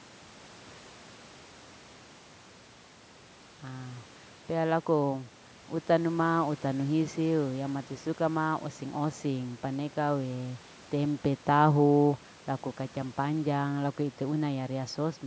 aa pea aku utanu ma utanu hisio yamati suka ma oseng. oseng paneka aue tempe tahu laku kacang panjang, laku ite una ya rea sos